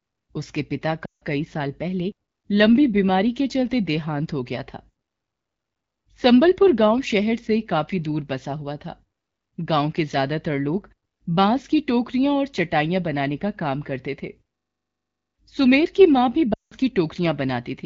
उसके पिता कई साल पहले लंबी बीमारी के चलते देहांत हो गया था संबलपुर गांव शहर से काफी दूर बसा हुआ था गांव के ज्यादातर लोग बांस की टोकरियां और चटाइयां बनाने का काम करते थे सुमेर की माँ भी की टोकरियां बनाती